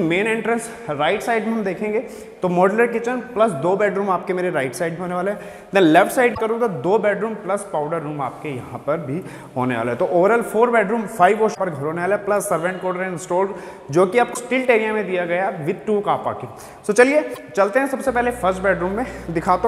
main entrance right side में हम देखेंगे तो मॉडलर किचन प्लस दो बेडरूम आपके मेरे राइट साइड में होने वाले हैं देन लेफ्ट साइड करूँ तो दो बेडरूम प्लस पाउडर रूम आपके यहाँ पर भी होने वाला है तो overall four bedroom five washroom पर घर होने वाला है plus servant quarter and store जो कि आपको स्टिल्ट एरिया में दिया गया है विथ टू का पार्किंग सो चलिए चलते हैं सबसे पहले फर्स्ट बेडरूम में दिखाता